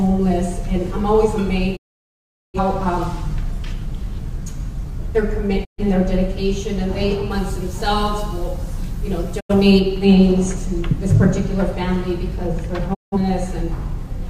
homeless. And I'm always amazed how um, their commitment, their dedication, and they amongst themselves will, you know, donate things to this particular family because they're homeless. And